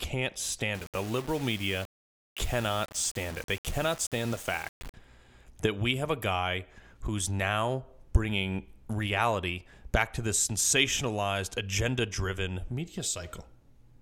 can't stand it. The liberal media cannot stand it. They cannot stand the fact that we have a guy who's now bringing reality back to this sensationalized, agenda driven media cycle.